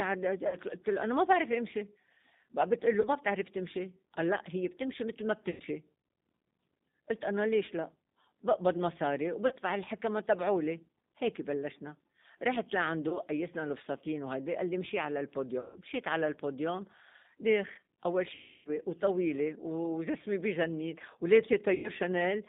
تعرض قلت له انا ما بعرف امشي بقى بتقول له ما بتعرف تمشي قال لا هي بتمشي مثل ما بتمشي قلت انا ليش لا بقبض مصاري وبدفع الحكمه تبعولي هيك بلشنا رحت لعنده قيسنا الفساتين وهيدي قال لي مشي على البوديوم مشيت على البوديوم ديخ اول شيء حلوه وطويله وجسمي بجنن ولابسه تاير شانيل